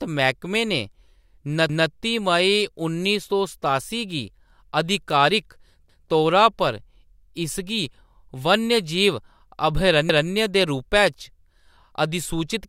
मैह्‌‌‌कमे ने नत्ती मेई उन्नी सौ सतासी गी आधिकारिक तौरा पर इसगी वन्यजीव अभयारण्य दे रूपै च अधिसूचत